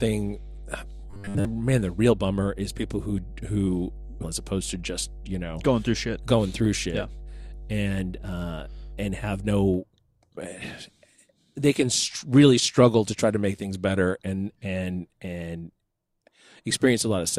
something. Man, the man, the real bummer is people who who as opposed to just you know going through shit, going through shit, yeah. and uh, and have no. They can really struggle to try to make things better, and and and experience a lot of